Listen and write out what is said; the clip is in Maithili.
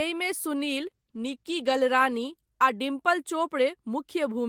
एहिमे सुनील, निक्की गलरानी आ डिम्पल चोपड़े मुख्य